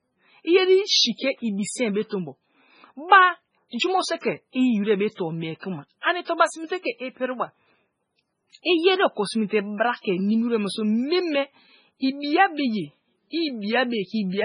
Iyeri si̱ ke ibi sin be tombo ba jnmo so̱ ke iyi wiré be tombo mie kuma ani tobra sive te ke upri ba, yeri oko sune te bor the nimi wire mieme shiya be ye chiya be ge the ebrya